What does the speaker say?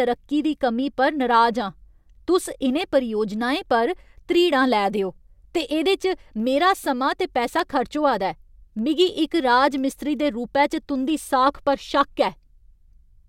तरक्की दी कमी पर नराज आं। तुस इ'नें परियोजनें पर ध्रीड़ां लै दे ओ ते एह्दे च मेरा समां ते पैसा खर्च होआ दा ऐ, मिगी इक राजमिस्त्री दे रूपै च तुं'दी साख पर शक्क ऐ।